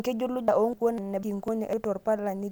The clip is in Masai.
enkijulujula oo nkulukuok enebaiki enkulukuoni torpalani